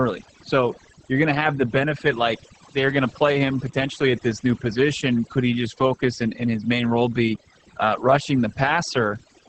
early. So you're gonna have the benefit like they're gonna play him potentially at this new position. Could he just focus and, in his main role be uh, rushing the passer?